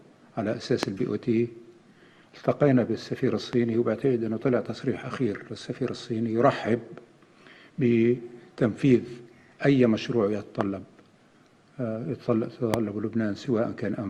على أساس البي أو تي التقينا بالسفير الصيني وبعتقد أنه طلع تصريح أخير للسفير الصيني يرحب بتنفيذ أي مشروع يتطلب آه، يتطلب لبنان سواء كان